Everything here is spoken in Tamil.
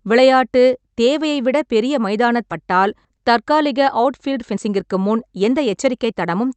விளையாட்டு தேவையை விட பெரிய மைதானத்தில் விளையாடப்பட்டால், தற்காலிக அவுட்ஃபீல்ட் ஃபென்சிங்கிற்கு முன் எந்த எச்சரிக்கை தடமும்